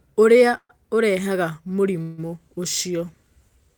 Ũrĩa Ũrehaga Mũrimũ Ũcio